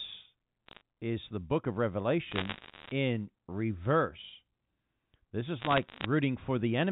is the book of Revelation in reverse. This is like rooting for the